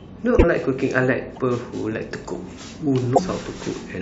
no like cooking I like people who like to cook who how to cook